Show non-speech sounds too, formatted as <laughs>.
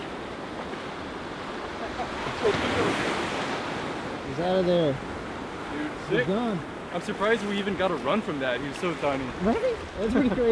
he's out of there. Dude, sick. He's gone. I'm surprised we even got a run from that. He was so tiny. Right? That's pretty <laughs>